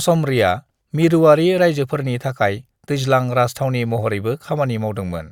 पचमढ़ीआ मिरुआरि रायजोफरनि थाखाय दैज्लां राज थावनि महरैबो खामानि मावदोंमोन।